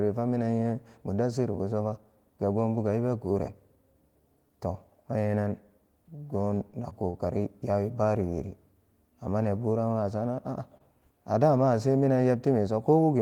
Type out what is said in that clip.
minan nye mudassiru bu sofa ga gobuga ebegore to manyenan go nagkokari ya-bari wiri amma neburenwa asanan a'aadamaase minan nyeetimeso ko wugima